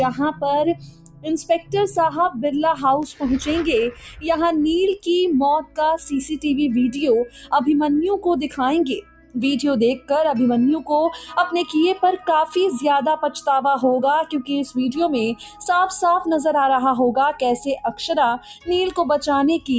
जहां पर इंस्पेक्टर साहब बिरला हाउस पहुंचेंगे यहां नील की मौत का सीसीटीवी वीडियो अभिमन्यु को दिखाएंगे वीडियो देखकर अभिमन्यु को अपने किए पर काफी ज्यादा पछतावा होगा क्योंकि इस वीडियो में साफ साफ नजर आ रहा होगा कैसे अक्षरा नील को बचाने की